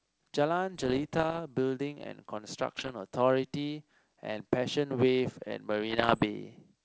Jalan Jelita Building and Construction Authority and Passion Wave at Marina Bay